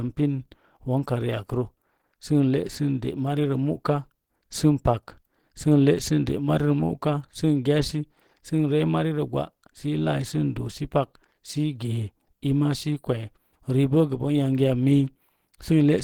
n pin wouka ri akrə sə n le' sən de’ mari mu'ka sən bag sən le’ sən de’ mari mu'ka sən gzesi sən ree marirə gwa sə laye sən doosi pak si i gee iima sii kwee ribo gəbən yangi mii sən le’